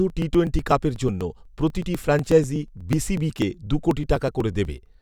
টি twenty কাপের জন্য প্রতিটি ফ্রাঞ্চাইজি বিসিবিকে দু কোটি টাকা করে দেবে